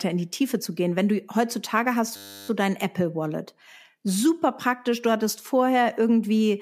in die Tiefe zu gehen, wenn du heutzutage hast du dein Apple Wallet. Super praktisch. Du hattest vorher irgendwie